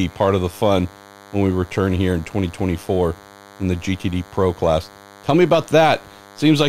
part of the fun when we return here in 2024 in the GTD Pro class. Tell me about that. Seems like